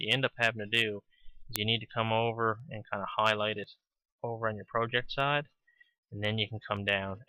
you end up having to do you need to come over and kind of highlight it over on your project side and then you can come down